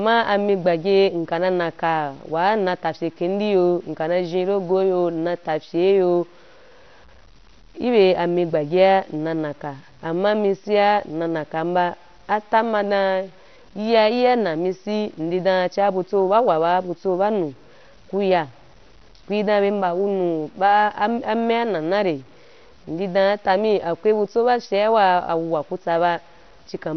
Amma ame bɛgye, nka nɛ ka wa’a nna ta pyeken ndi yu, nka na zhi rogo, iyu nna ta pye iyu ibe ame bagye nna na ka. Amma amesi nna na kam ba, atan ma dɛn iya iya’a namesi, nde dɛn ciya butso ba wa ba, abutso ba’nu, ku y. Kui dan be mbɛn wunu ba ame wa na na ire? Nde dan atami, akwai butso wa fye wa a uwa ku tsabɛn chi